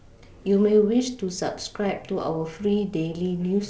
you may wish to subscribe to our free daily